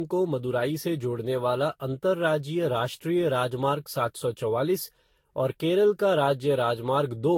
को मदुराई से जोड़ने वाला अंतरराज्यीय राष्ट्रीय राजमार्ग सात सौ चौवालीस और केरल का राज्य राजमार्ग दो